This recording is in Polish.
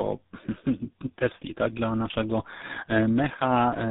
Tesli, tak? dla naszego mecha,